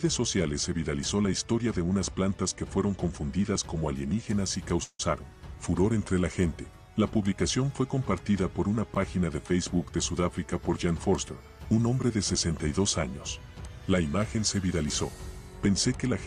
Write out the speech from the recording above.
sociales se viralizó la historia de unas plantas que fueron confundidas como alienígenas y causaron furor entre la gente. La publicación fue compartida por una página de Facebook de Sudáfrica por Jan Forster, un hombre de 62 años. La imagen se viralizó. Pensé que la